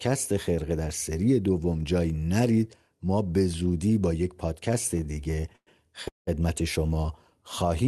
پادکست خرقه در سری دوم جایی نرید ما به زودی با یک پادکست دیگه خدمت شما خواهیم